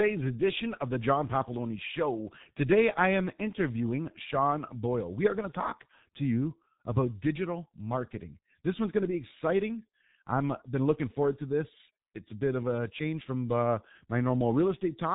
today's edition of the John Papaloni Show. Today I am interviewing Sean Boyle. We are going to talk to you about digital marketing. This one's going to be exciting. I've been looking forward to this. It's a bit of a change from uh, my normal real estate